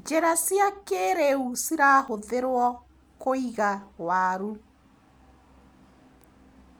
Njĩra cia kĩrĩu cirahũthĩruo kũiga waru.